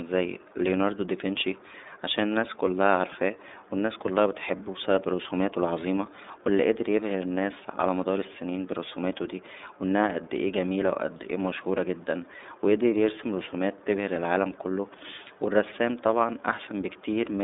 زى ليوناردو دافينشى عشان الناس كلها عارفاه و الناس كلها بتحبه بسبب رسوماته العظيمه و اللى قدر يبهر الناس على مدار السنين برسوماته دى و انها قد ايه جميله و قد ايه مشهوره جدا و قدر يرسم رسومات تبهر العالم كله و الرسام طبعا احسن بكتير